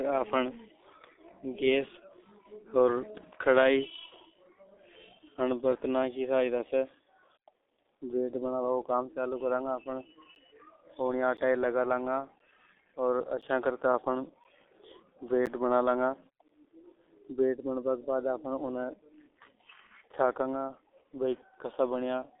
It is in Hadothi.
आपन गैस ओर कड़ाई अण बरतना की सहायता से ब्रैड बनाबा को कम चालू करंगा आपन। ऊनिये आटा ये आपन लगा लांगा आशय करके आपन ब्रैड बंबा के बाद आपन उने चाकांगा के कसया बनया